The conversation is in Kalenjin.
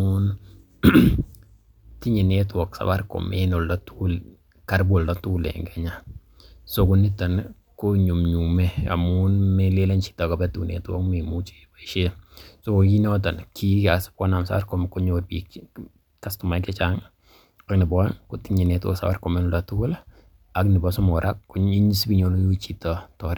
tinye network Safaricom en oldo tugul karibu oldo tugul en Kenya ko niton ii konyumnyume amun melelen chito kobetun network memuche iboisien. So ko kiit noton kigasib konam Safaricom konyor kastomaeek che chang ak nebo oeng kotinye network Safaricom en oldo tugul ak nebo somok kora ko isib inyoru chito